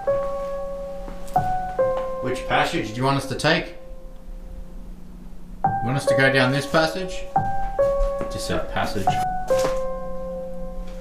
Which passage do you want us to take? You want us to go down this passage? Just a passage.